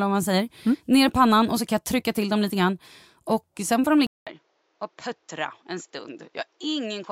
vad man säger. Mm. Ner i pannan och så kan jag trycka till dem lite grann. Och sen får de ligga där och puttra en stund. Jag har ingen